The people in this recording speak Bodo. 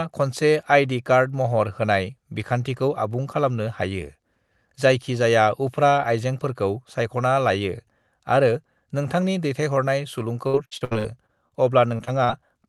खनसे आई.डी. कार्ड महर होनाय बिखान्थिखौ आबुं खालामनो हायो, जायखि जाया उफ्रा आइजेंफोरखौ सायख'ना लायो आरो नोंथांनि दैथाइहरनाय सुलुंखौ थिस'नो, अब्ला नोंथाङा